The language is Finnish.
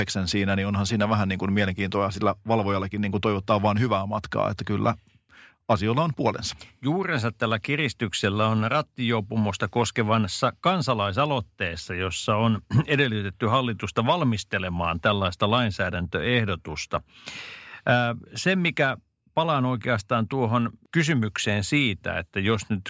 siinä, niin onhan siinä vähän niin kuin mielenkiintoa sillä valvojallakin niin kuin toivottaa vain hyvää matkaa, että kyllä asioilla on puolensa. Juurensa tällä kiristyksellä on rattijoupumusta koskevassa kansalaisaloitteessa, jossa on edellytetty hallitusta valmistelemaan tällaista lainsäädäntöehdotusta. Se, mikä palaan oikeastaan tuohon kysymykseen siitä, että jos nyt